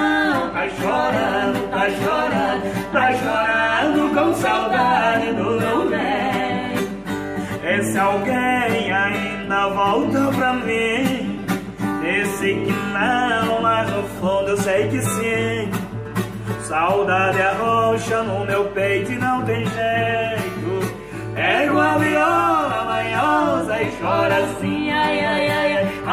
tá chorando, tá chorando, tá chorando com saudade do meu se alguém ainda volta pra mim Disse que não, mas no fundo eu sei que sim Saudade arrocha no meu peito e não tem jeito É igual a viola manhosa e chora assim Ai, ai, ai,